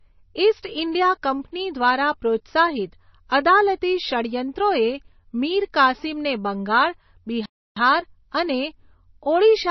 east India company દ્વારા પ્રોત્સાહિત અદાલતી ષડ્યંત્રોએ મીર કાસિમને બંગાળ, બિહાર અને ઓડિશા